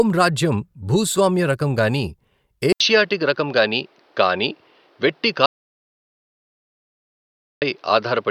రాజ్యం భూస్వామ్య రకం గానీ, ఏషియాటిక్ రకం గానీ కాని వెట్టి ఆధారపడింది.